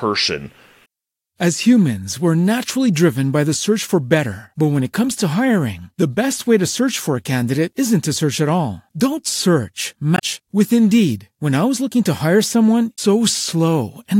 person. As humans, we're naturally driven by the search for better. But when it comes to hiring, the best way to search for a candidate isn't to search at all. Don't search, match with Indeed. When I was looking to hire someone, so slow and